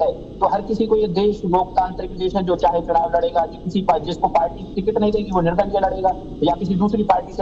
है तो हर किसी को ये देश लोकतांत्रिक देश है जो चाहे चुनाव लड़ेगा कि किसी पर जिसको पार्टी टिकट नहीं देगी वो निर्दलीय लड़ेगा या किसी दूसरी पार्टी से